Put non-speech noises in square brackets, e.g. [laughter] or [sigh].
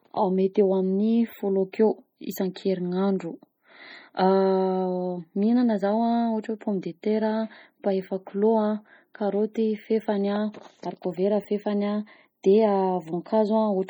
ah mety eo amy folo akeo isan-kerignandro, [hesitation] mihignagna zaho ohatra hoe pomme de terre a fahefakilao a, karaoty fefany a, haricot vert fefany, a de a voankazo a ohatra